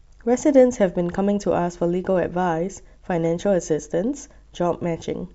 residents have been coming to us for legal advice financial assistance job matching